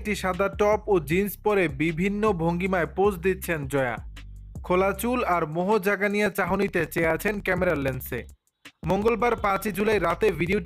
একটি সাদা টপ ও জিন্স পরে বিভিন্ন ভঙ্গিমায় পোজ দিচ্ছেন জয়া খোলা চুল আর মোহ জাগানিয়া চাহনিতে চেয়ে আছেন ক্যামেরার লেন্সে মঙ্গলবার পাঁচই জুলাই রাতে ভিডিওটি